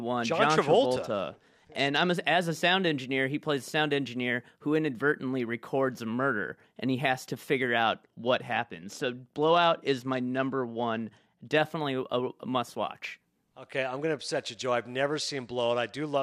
John, John Travolta. Travolta and I'm a, as a sound engineer, he plays a sound engineer who inadvertently records a murder, and he has to figure out what happened. So Blowout is my number one, definitely a, a must watch. Okay, I'm going to upset you, Joe. I've never seen Blowout. I do love